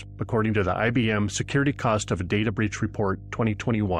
according to the IBM Security Cost of a Data Breach Report 2021.